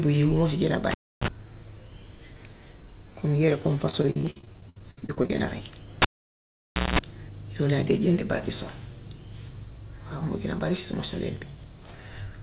bi bu hii moo ci gen a bari comme yëre comme façon yii di ko gën a rëy yu daa de génne papis. Waaw mujju na bari si sama culin bi.